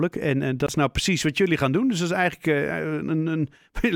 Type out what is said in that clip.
En, en, dat is nou precies wat jullie gaan doen. Dus dat is eigenlijk eh, een, een,